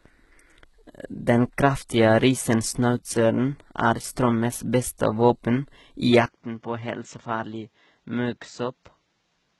Den kraftige riesenschnauzeren er Strømmes beste våpen i jakten på helsefarlig muggsopp.